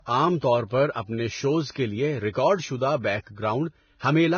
عام طور پر اپنے شوز کے لیے ریکارڈ شدہ بیک گراؤنڈ ہمّیلا